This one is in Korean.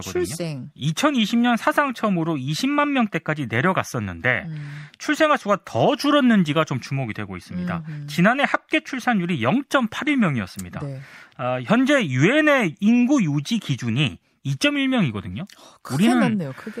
출생. 2020년 사상 처음으로 20만 명대까지 내려갔었는데 음. 출생아 수가 더 줄었는지가 좀 주목이 되고 있습니다. 음음. 지난해 합계 출산율이 0.81명이었습니다. 네. 어, 현재 유엔의 인구 유지 기준이 2.1명이거든요. 어, 우리는 낮네요,